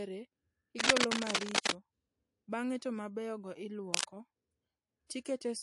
igolo maricho bang'e to mabeyogo iluoko tikete